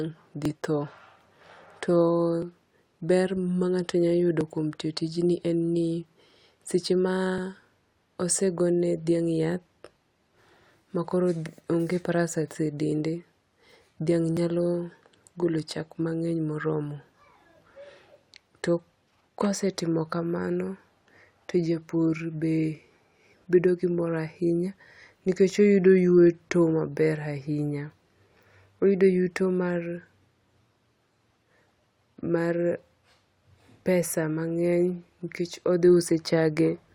dhi tho. To ber ma ng'ato nya yudo kuom tiyo tijni en ni seche ma osego ne dhiang' yath ma koro onge parasites e dende, dhiang' nyalo golo chak mang'eny moromo. To kosetimo kamano to japur be bedo gi mor ahinya nikech oyudo yuto maber ahinya. Oyudo yuto mar pesa mang'eny nikech odhi uso chage